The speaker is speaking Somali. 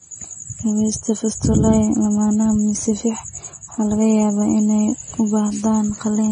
Daawaynta fistulae laamaha mise fiix waxa laga yaabaa inay u baahdaan qalliin.